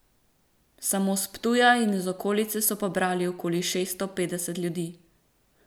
Samo s Ptuja in iz okolice so pobrali okoli šeststo petdeset ljudi.